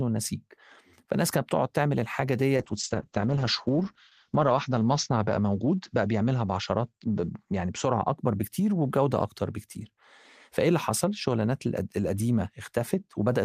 والنسيج فالناس كانت بتقعد تعمل الحاجه ديت وتعملها شهور مره واحده المصنع بقى موجود بقى بيعملها بعشرات يعني بسرعه اكبر بكتير وبجوده اكتر بكتير فايه اللي حصل الشغلانات القديمه اختفت وبدات